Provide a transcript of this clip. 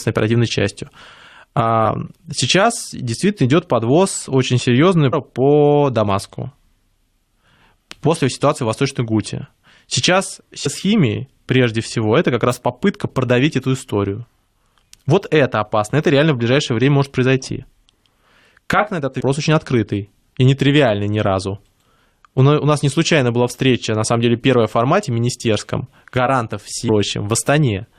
оперативной частью. А сейчас действительно идет подвоз очень серьезный по Дамаску после ситуации в Восточной Гуте. Сейчас ситуация с химией, прежде всего, это как раз попытка продавить эту историю. Вот это опасно, это реально в ближайшее время может произойти. Как на это отвечать? Вопрос очень открытый и нетривиальный ни разу. У нас не случайно была встреча, на самом деле, первая в формате министерском, гарантов Сирии, прочим, в Астане,